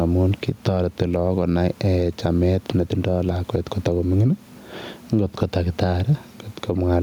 amuun taretii lagoon Konai missing chameet ne tindoi lakweet kotakomingin NGO it ko dakitari not